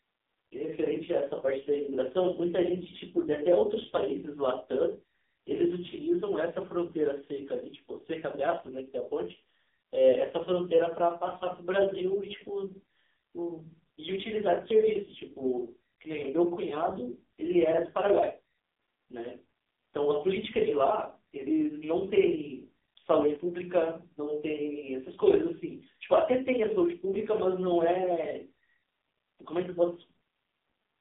E referente a essa parte da imigração, muita gente, tipo, de até outros países, Latam, eles utilizam essa fronteira seca ali, tipo, seca, abre aspas, né, que tem a ponte, é, essa fronteira para passar para o Brasil e, tipo, o, e utilizar de serviços, tipo, que nem o meu cunhado, ele é do Paraguai, né? Então, a política de lá, eles não têm saúde pública, não tem essas coisas, assim. Tipo, até tem a saúde pública, mas não é... Como é que eu posso